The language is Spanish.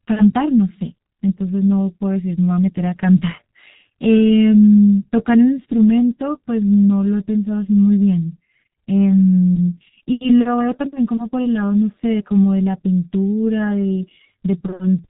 Cantar, no sé. Entonces no puedo decir, me voy a meter a cantar. Em, tocar un instrumento, pues no lo he pensado así muy bien. Em, y lo veo también como por el lado, no sé, como de la pintura, de, de pronto